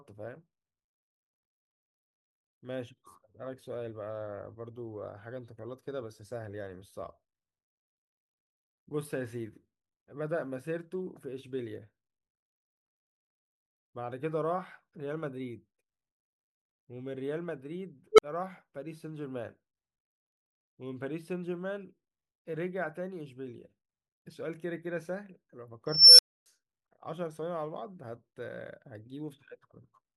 فاهم ماشي اسالك سؤال بقى برضو آه، حاجه انت غلط كده بس سهل يعني مش صعب بص يا سيدي بدأ مسيرته في إشبيليا بعد كده راح ريال مدريد ومن ريال مدريد راح باريس سان جيرمان ومن باريس سان جيرمان رجع تاني إشبيليا السؤال كده كده سهل لو فكرت بس عشر ثواني على بعض هت... هتجيبه في ساعتها